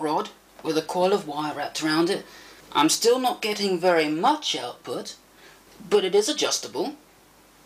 rod with a coil of wire wrapped around it. I'm still not getting very much output, but it is adjustable.